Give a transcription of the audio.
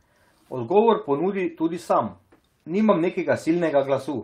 Odgovor ponudi tudi sam: "Nimam nekega silnega glasu.